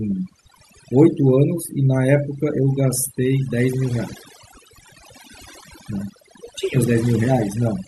tem oito anos e na época eu gastei dez mil reais, né? Eu tinha os dez mil reais? Não,